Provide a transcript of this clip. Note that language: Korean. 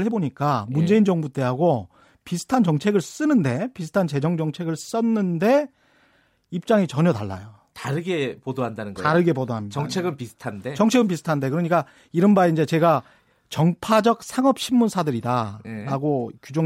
해 보니까 예. 문재인 예. 정부 때하고 비슷한 정책을 쓰는데 비슷한 재정 정책을 썼는데 입장이 전혀 달라요. 다르게 보도한다는 거예요. 다르게 보도합니다. 정책은 비슷한데. 정책은 비슷한데 그러니까 이른바 이제 제가 정파적 상업 신문사들이다라고 네. 규정